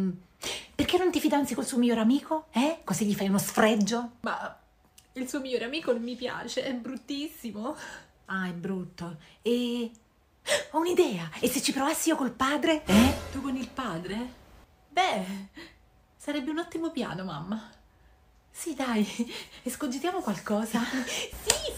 perché non ti fidanzi col suo migliore amico? Eh? Così gli fai uno sfregio? Ma il suo migliore amico non mi piace, è bruttissimo. Ah, è brutto. E... Ho un'idea! E se ci provassi io col padre? Eh? Tu con il padre? Beh, sarebbe un ottimo piano, mamma. Sì, dai, escogitiamo qualcosa. Sì,